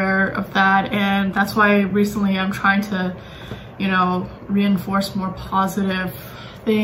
aware of that. And that's why recently I'm trying to, you know, reinforce more positive